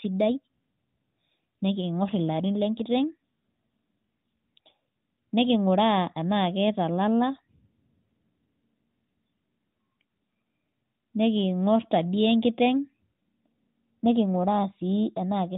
kisadai. nikingor ilarin le nkiteng. nikinguraa enaa keeta lala. nikingor tabia enkiteng'.nikinguraa sii enaa